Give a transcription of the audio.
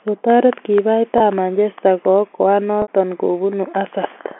Kootoret kiipait ab manchester kookoan noto kobunu hazard